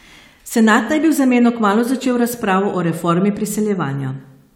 Senat naj bi v zameno kmalu začel razpravo o reformi priseljevanja.